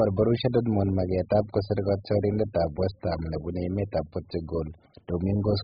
Borussia Dortmund mageet ab kosir katyarindet ab westham nebunu emet ab portugal Domingos